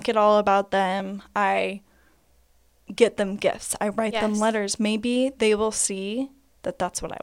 it all about them, I get them gifts. I write yes. them letters. Maybe they will see that that's what I